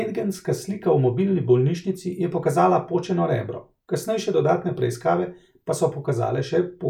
Rentgenska slika v mobilni bolnišnici je pokazala počeno rebro, kasnejše dodatne preiskave pa so pokazale še